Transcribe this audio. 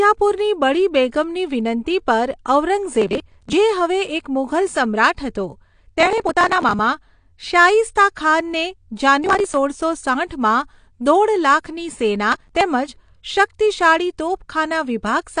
બીજાપુરની બડી બેગમની વિનંતી પર, ઔરંગઝેબે, જે હવે એક મુઘલ સમ્રાટ હતો, તેણે પોતાના મામા શાઇસ્તા ખાનને, જાન્યુઆરી સોળસો સાઠમાં દોઠ લાખની સેના તેમજ શક્તિશાળી તોપખાના વિભાગ